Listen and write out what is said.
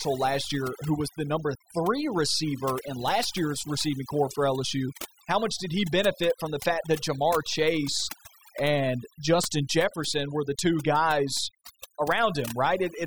last year, who was the number three receiver in last year's receiving core for LSU, how much did he benefit from the fact that Jamar Chase and Justin Jefferson were the two guys around him, right? It, it's